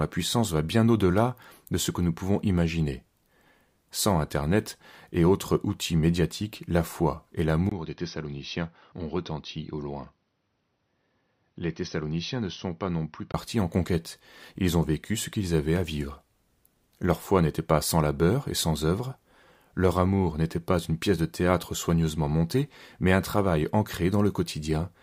la puissance va bien au-delà de ce que nous pouvons imaginer. Sans Internet et autres outils médiatiques, la foi et l'amour des Thessaloniciens ont retenti au loin. Les Thessaloniciens ne sont pas non plus partis en conquête, ils ont vécu ce qu'ils avaient à vivre. Leur foi n'était pas sans labeur et sans œuvre, leur amour n'était pas une pièce de théâtre soigneusement montée, mais un travail ancré dans le quotidien